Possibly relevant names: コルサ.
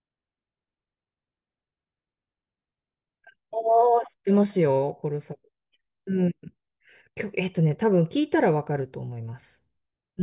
おー、知ってますよ、コルサ。うん。曲、えっとね、多分聞いたらわかると思います。う